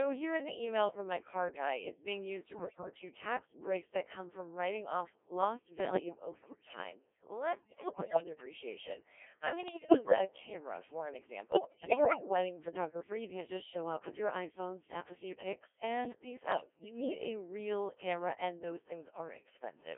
here in the email from my car guy, it's being used to refer to tax breaks that come from writing off lost value over time. Let's double click on depreciation. I'm going to use a camera for an example. If you're a wedding photographer, you can't just show up with your iPhone, snap a few pics, and peace out. You need a real camera, and those things are expensive.